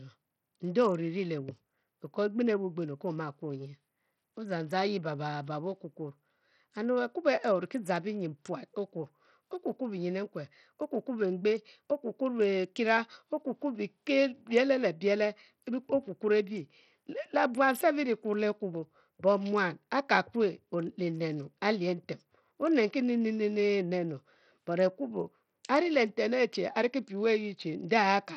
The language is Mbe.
Nde oriri le wu beli e gbene weh gbenu ki oma ku nyin, o'dzang dzang yi babab oma kur kuor, and akubo e’ oriki dzang biyin puat okuor, okukuor binyin enkue okukuor bengbe, okukuor kira, okukuor bike biele lebiele, okukuor e’ bi ke buab self iri kur le okubo but muan akekue linenu alie ntem onenki neninenu. but akubo ari nlenten ayi che akalue